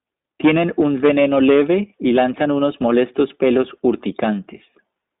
Tienen un veneno leve y lanzan unos molestos pelos urticantes.